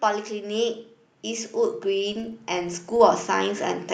Polyclinic Eastwood Green and School of Science and